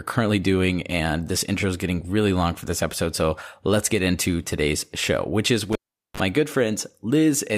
currently doing. And this intro is getting really long for this episode. So let's get into today's show, which is with my good friends, Liz and